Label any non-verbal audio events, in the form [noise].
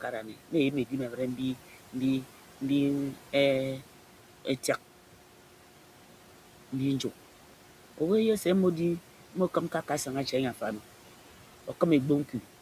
kare ane Na eyim-edim ebhǝre mbi mbi etek [hesitation] mbi nju. Ebhu eye s n bo di n bo kǝm kakasangha chi anyi afo ano, o kǝm egbu nkui